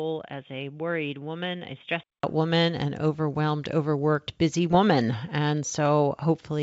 as a worried woman, a stressed out woman, an overwhelmed, overworked, busy woman. And so hopefully